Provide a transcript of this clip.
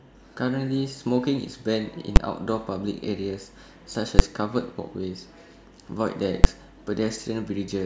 currently smoking is banned in outdoor public areas such as covered walkways void decks pedestrian bridges